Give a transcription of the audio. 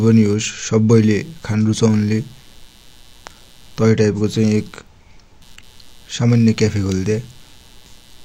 पनि होस्, सब्बैले खान रुचाउन्लै, तै टाइपको चाही एक सामान्य क्याफे खोल्द्या,